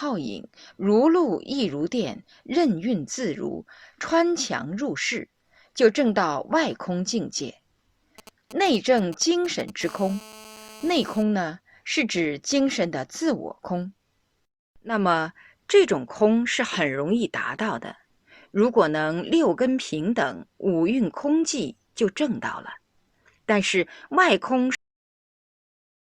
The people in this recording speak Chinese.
泡影，如露亦如电，任运自如，穿墙入室，就证到外空境界。内证精神之空。内空呢，是指精神的自我空。那么，这种空是很容易达到的。如果能六根平等、五蕴空寂，就证到了。但是，外空摆